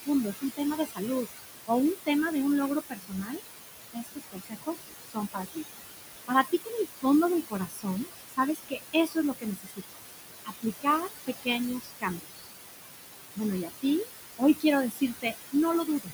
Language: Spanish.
profundo, es un tema de salud o un tema de un logro personal, estos consejos son para ti. Para ti que en el fondo del corazón sabes que eso es lo que necesitas, aplicar pequeños cambios. Bueno, y a ti, hoy quiero decirte, no lo dudes.